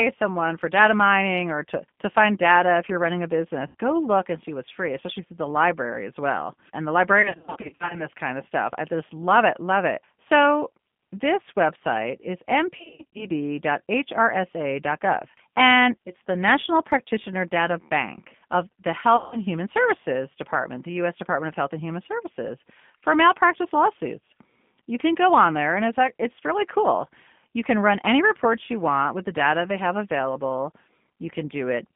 someone for data mining or to, to find data if you're running a business, go look and see what's free, especially through the library as well. And the librarians will help you find this kind of stuff. I just love it, love it. So this website is npdb.hrsa.gov, and it's the National Practitioner Data Bank of the Health Human Services Department, the U.S. Department of Health and Human Services, for malpractice lawsuits. You can go on there, and it's, it's really cool you can run any reports you want with the data they have available. You can do it